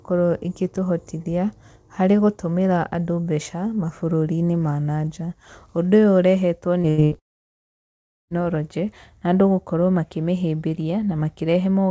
ingĩkorwo igĩtũhotithia harĩ gũtũmĩra andũ mbeca mabũrũri-inĩ ma na nja. Ũndũ ũyũ ũrehetwo nĩ tekinoronjĩ na andũ gũkorwo makĩmĩhĩmbĩria na makĩrehe